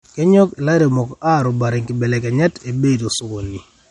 kenyok ilairemok arobare nkibelekenyat ebei tosokoni